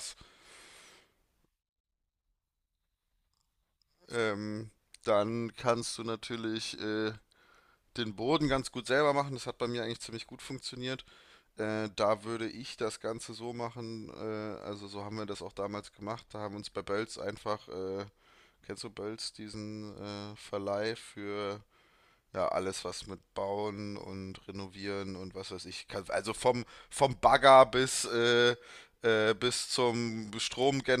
ähm, dann kannst du natürlich äh, den Boden ganz gut selber machen. Das hat bei mir eigentlich ziemlich gut funktioniert. Äh, da würde ich das Ganze so machen, äh, also so haben wir das auch damals gemacht. Da haben uns bei Bölz einfach, äh, kennst du Bölz, diesen äh, Verleih für Ja, alles, was mit Bauen und Renovieren und was weiß ich kann. Also vom, vom Bagger bis, äh, äh, bis zum